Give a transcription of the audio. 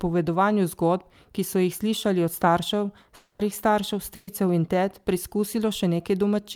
pripovedovanju zgodb, ki so jih slišali od staršev, starih staršev, stricev in tet, preizkusilo še nekaj